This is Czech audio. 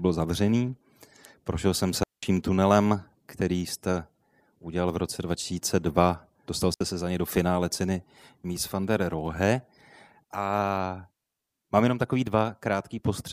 byl zavřený. Prošel jsem se vaším tunelem, který jste udělal v roce 2002. Dostal jste se za ně do finále ceny Mies van der Rohe. A Mám jenom takový dva krátký postřehy